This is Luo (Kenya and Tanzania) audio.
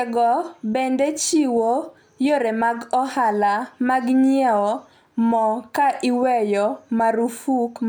go bende chiwo yore mag ohala mag nyiewo mo ka iweyo marufuk